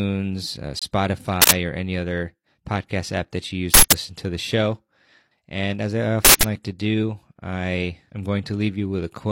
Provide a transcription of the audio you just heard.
uh, Spotify, or any other podcast app that you use to listen to the show. And as I often like to do, I am going to leave you with a